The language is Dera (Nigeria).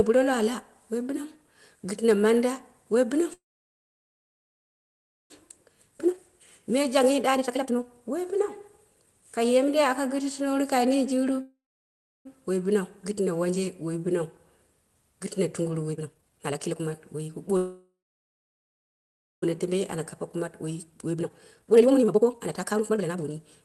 burolwalwa woi bɨnau gɨttɨno manda, woi binau, woibinau, me janghi, ɗaaɗi tako labtino woi binau. Kai ye mindei aka gɨttinouru, kai mini jikru woi binau. Gittino wanje woi binau. Gittino tungur, woi binau. Na lau kile kumat woi gikau. Bono tembe ana kaɓe kuma woi yikiu woi binau. Bono lɨwe- muni ma boko ana ta kaghɨni kuma bɨla ne booni,